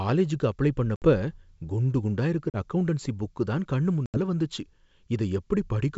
காலேஜுக்கு அப்ளை பண்ணப்ப, குண்டு குண்டா இருக்கிற அக்கவுண்டன்சி புக் தான் கண்ணு முன்னால வந்துச்சி. இதை எப்படி படிக்க